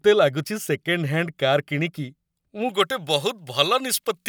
ଲାଗୁଚି second hand car କିଣିକି ମୁଁ ଗୋଟେ ବହୁତ ଭଲ ନିଷ୍ପତ୍ତି